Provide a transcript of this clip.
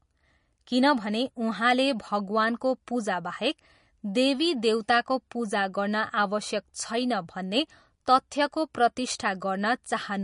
किनभने उहाँले भगवानको पूजाबाहेक देवीदेउताको पूजा गर्न आवश्यक छैन भन्ने तथ्यको प्रतिष्ठा गर्न